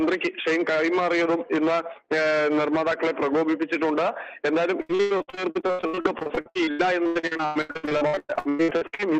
മന്ത്രിക്ക് ഷൈൻ കൈമാറിയതും ഇന്ന് നിർമ്മാതാക്കളെ പ്രകോപിപ്പിച്ചിട്ടുണ്ട് എന്തായാലും ഇനിയൊരു ഒത്തുതീർപ്പ് ചർച്ചകൾക്ക് പ്രസക്തി ഇല്ല എന്ന് തന്നെയാണ് അമ്മയുടെ നിലപാട് അമ്മയും ഫെഫ്കയും